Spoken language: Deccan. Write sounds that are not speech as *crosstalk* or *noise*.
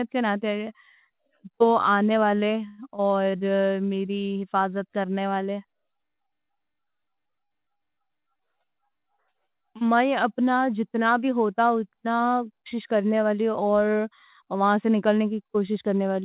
کے ناتے اور وہ آنے۔ والے اور میری حفاظت کرنے والے *hesitation* میں اپنا جتنا۔ بھی ہوتا اتنا کوشش کرنے والی اور وہاں سے۔ نکلنے کی کوشش کرنے والی۔